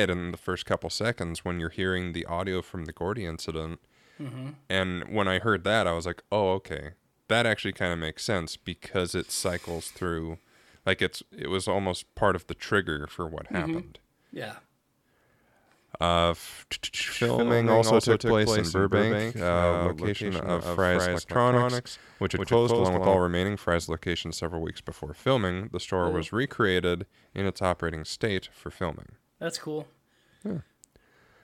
in the first couple seconds, when you're hearing the audio from the Gordy incident, Mm-hmm. And when I heard that, I was like, oh, okay, that actually kind of makes sense because it cycles through, like it's it was almost part of the trigger for what mm-hmm. happened. Yeah. Uh, f- t- t- filming also took place in Burbank, uh, location of Fry's Electronics, which had closed along with all remaining Fry's locations several weeks before filming. The store was recreated in its operating state for filming. That's cool. Yeah.